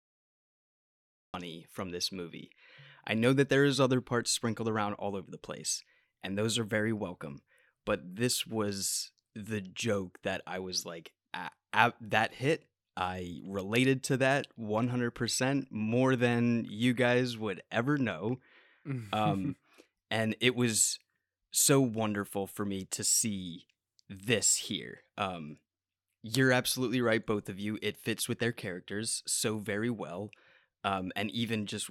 funny from this movie i know that there is other parts sprinkled around all over the place and those are very welcome but this was the joke that I was like, that hit. I related to that 100% more than you guys would ever know. um, and it was so wonderful for me to see this here. Um, you're absolutely right, both of you. It fits with their characters so very well. Um, and even just